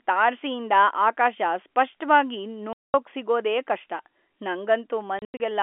ತಾರಸಿಯಿಂದ ಆಕಾಶ ಸ್ಪಷ್ಟವಾಗ್ ನೋಡಕ್ಸಿಗೋದೇ ಕಷ್ಟ.. ನಂಗಂತೂ ಮನ್ಸಿಗೆಲ್ಲ